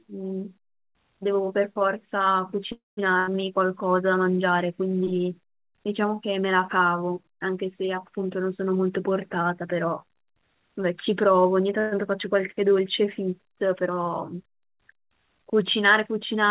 mm, devo per forza cucinarmi qualcosa da mangiare, quindi diciamo che me la cavo, anche se appunto non sono molto portata, però vabbè, ci provo. Ogni tanto faccio qualche dolce fit, però cucinare, cucinare